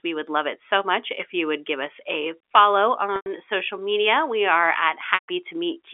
we would love it so much if you would give us a follow on social media. We are at Happy to Meet